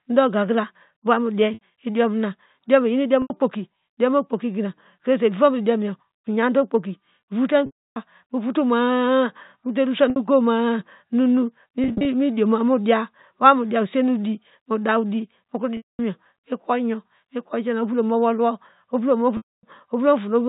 mude igagila nu modi diom na idiom okpoki gina nuny modidiom yo oyande okpoki movoto ma- a muder isen oya ma- a nunu modiya mamu diyu okanu didi idiomyo mikwo iyo ovolom muwol wo vuol toto nu ovol